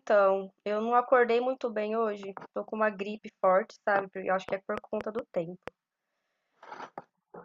então, eu não acordei muito bem hoje. Tô com uma gripe forte, sabe? Porque Eu acho que é por conta do tempo.